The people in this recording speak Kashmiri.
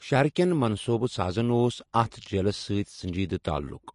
شہرٕکٮ۪ن منصوٗبہٕ سازَن اوس اَتھ جیٖلَس سۭتۍ سنٛجیٖد تعلُق۔